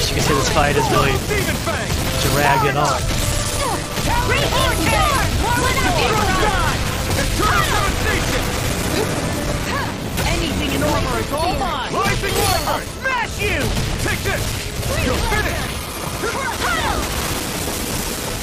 you can say this fight is really dragging on. One out! Anything in armor is all mine! Rising Smash you! Take this! You're finished!